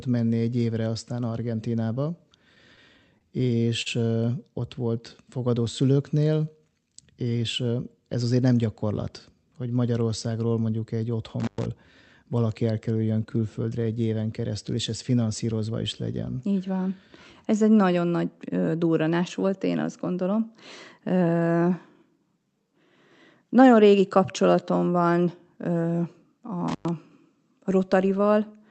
menni egy évre aztán Argentinába, és ott volt fogadó szülőknél, és ez azért nem gyakorlat, hogy Magyarországról mondjuk egy otthonból valaki elkerüljön külföldre egy éven keresztül, és ez finanszírozva is legyen. Így van. Ez egy nagyon nagy durranás volt, én azt gondolom. Ö, nagyon régi kapcsolatom van ö, a Rotarival